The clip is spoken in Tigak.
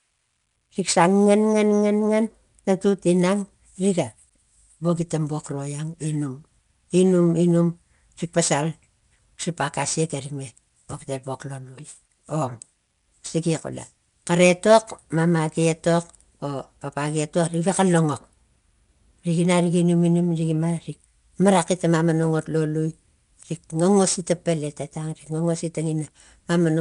riksa ngan ngan ngan ngan tatut inang riga vogi ta vok ro iang inum inum inum rik pasal sipak asiak erik me voki ta vok lo lui o usigi xula xara etok mama gi inum rik ima maraxi ta mana ngot lo lui rik ngangosi ta palet e tang rik ngangosi tangina mamanangot